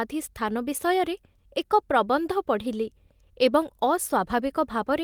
ସ୍ଥାନ ବିଷୟରେ ଏକ ପ୍ରବନ୍ଧ ପଢ଼ିଲି ଏବଂ ଅସ୍ୱାଭାବିକ ଭାବରେ